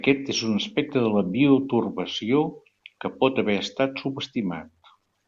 Aquest és un aspecte de la bioturbació que pot haver estat subestimat.